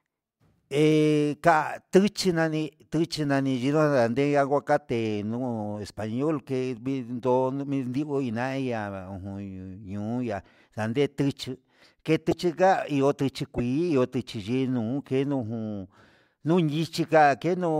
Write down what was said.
Ke ka'a tuchi nani tuchi nani yinda nadé he guacate nuu ho español ke din do'o, ndo migo mi naya'a ujun nuu ya salnde tiché ke tichi nra ioté ichi kuii yote chinenuu, unkenuu ndundichi nga keno'o